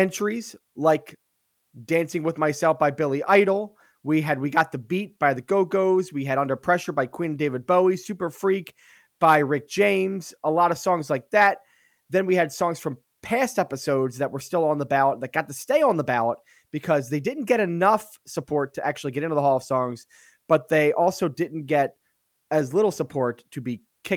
entries like Dancing with Myself by Billy Idol. We had We Got the Beat by the Go Go's. We had Under Pressure by Queen David Bowie. Super Freak by Rick James. A lot of songs like that. Then we had songs from past episodes that were still on the ballot that got to stay on the ballot because they didn't get enough support to actually get into the Hall of Songs, but they also didn't get as little support to be kicked